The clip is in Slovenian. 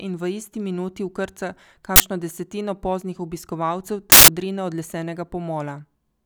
in v isti minuti vkrca kakšno desetino poznih obiskovalcev ter odrine od lesenega pomola.